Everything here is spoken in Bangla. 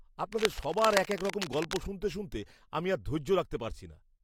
আপনাদের সবার এক এক রকম গল্প শুনতে শুনতে আমি আর ধৈর্য রাখতে পারছি না।